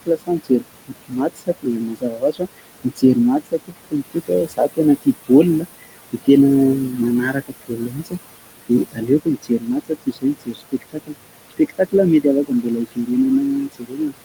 sa mijery f- match de mazava hoazy fa mijery match tompoko no tiako a, za tena tia baolina de tena manaraka baolina mihitsy aho, de aleoko mijery match toy zay mijery spectacle, spectacle mety afaka mbola iverenana jerena am'vidéo